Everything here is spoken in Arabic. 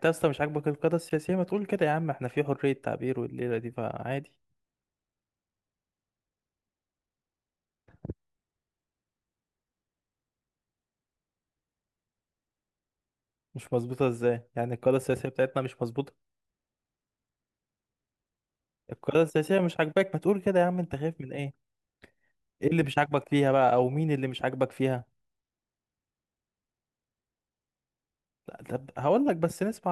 اصلا مش عاجبك القيادة السياسية ما تقول كده يا عم احنا في حرية تعبير والليلة دي فعادي مش مظبوطة ازاي يعني القيادة السياسية بتاعتنا مش مظبوطة القيادة السياسية مش عاجباك ما تقول كده يا عم انت خايف من ايه ايه اللي مش عاجبك فيها بقى او مين اللي مش عاجبك فيها لا، طب هقول لك بس نسمع